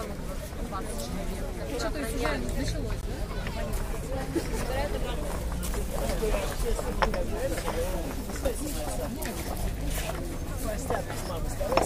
20 человек. Что-то началось, да? Простят с мамой